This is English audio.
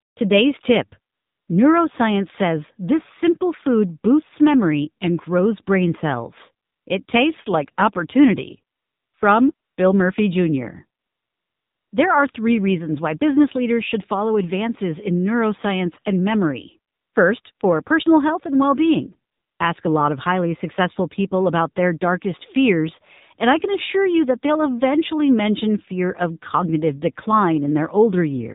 Today's tip Neuroscience says this simple food boosts memory and grows brain cells. It tastes like opportunity. From Bill Murphy Jr. There are three reasons why business leaders should follow advances in neuroscience and memory. First, for personal health and well being. Ask a lot of highly successful people about their darkest fears, and I can assure you that they'll eventually mention fear of cognitive decline in their older